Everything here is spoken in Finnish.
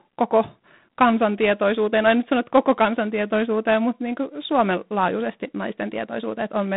koko kansantietoisuuteen, en nyt sano, että koko kansantietoisuuteen, mutta niin kuin Suomen laajuisesti naisten tietoisuuteen, Et on meillä